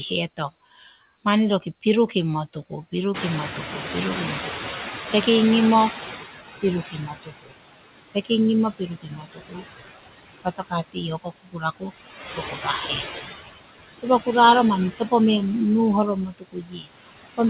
sihihetong manni roki pirukimotuku pirukimotuku patakah tii ho kukuraku topo kurah hetono, topo kurahro manni. topomeng yii nuhoromo tuku